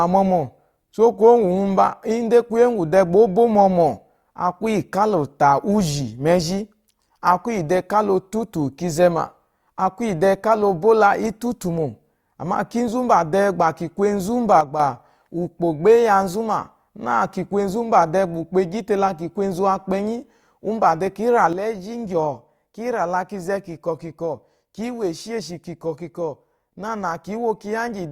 mɔmɔ̀, só kwuwó ŋgwù umba, ń dé kwúyè úŋgwù dɛɛ gbá ó bó mɔmɔ̀ a kwu íyì ká la ɔ̀ tà úzhì mɛ́zhí, a kwu íyì dɛɛ ká la o tútù kizɛ mà. a kwu íyì dɛɛ ká la o bó la ítútùmò ama kínzú bà dɛɛ bà kì kwu enzu úmbà gbà ùkpò gbà é ya nzú mà, nâ kì kwu enzu úmbà dɛɛ gbà ùkpò e gyí te la kì kwu enzu wakpɛnyí, úmbà dɛɛ kí rà la ɛ́zhí ŋgyɔ̀ɔ̀, kí rà la kinzɛ kìkɔ̀ kìkɔ̀, kií wo èshêshì kìkɔ̀ kìkɔ̀, nânà kǐ wo kyiya íŋgyì